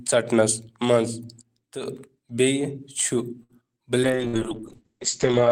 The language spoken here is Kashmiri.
ثقل یا دباوُک استعمال